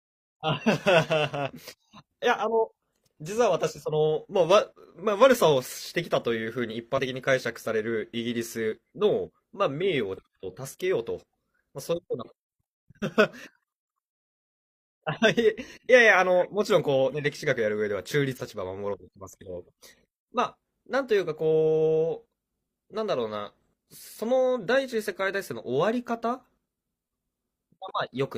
あ いや、あの、実は私その、まあ、わま、あ悪さをしてきたというふうに一般的に解釈されるイギリスの、まあ、名誉をちょっと助けようと、まあ、そういうような、いいやいや、あの、もちろんこうね、歴史学やる上では中立的な立場を守ろうとしますけどまあ、なんというかこう、なんだろうな、その第一次世界大戦の終わり方がまあ良く